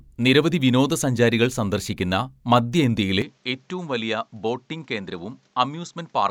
നിരവധി വിനോദസഞ്ചാരികൾ സന്ദർശിക്കുന്ന മധ്യ ഇന്ത്യയിലെ ഏറ്റവും വലിയ ബോട്ടിംഗ് കേന്ദ്രവും അമ്യൂസ്മെൻ്റ്